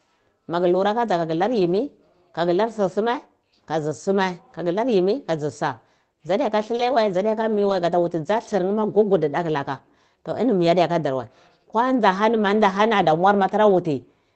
magur luna kadza ka ga lari yimi kagdor sur sumai ka dzi suma ka gilar yimi ka dzi sa dzadiyaka dlilai wo dza di yoka mi war gata wuti dzar surnima kagadi daku laka to ini mi adi ya kodar wai kwanda humanda mwar hani mand tora wuti